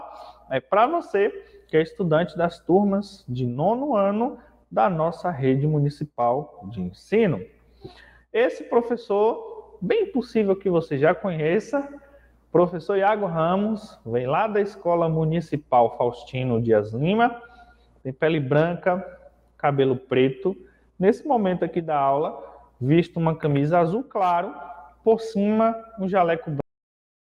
é para você que é estudante das turmas de nono ano da nossa rede municipal de ensino. Esse professor, bem possível que você já conheça, professor Iago Ramos, vem lá da Escola Municipal Faustino Dias Lima, tem pele branca, cabelo preto. Nesse momento aqui da aula, visto uma camisa azul claro, por cima um jaleco